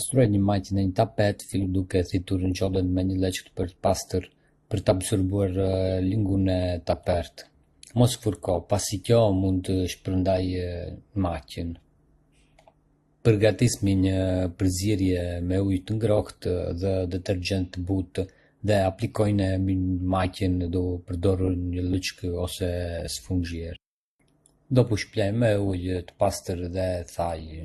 pastruar një makj në një tappet, fillo duke thithur njollën me një leckë të pastër për të absorbuar lëngun e tepërt. Mos fërko, pasi kjo mund të shpërndajë njollën. Përgatisni një përzierje me ujë të ngrohtë dhe detergjent të butë dhe aplikojeni mbi njollën duke përdorur një leckë ose sfungjer dopu shpëlaj me ujë të pastër dhe thaj me